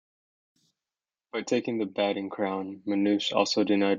By taking the batting crown, Manush also denied